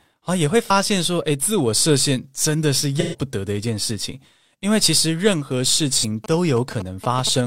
啊，也会发现说，诶，自我设限真的是要不得的一件事情，因为其实任何事情都有可能发生。